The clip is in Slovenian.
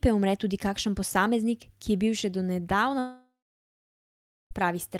umre tudi kakšen posameznik, ki je bil še do nedavna pravi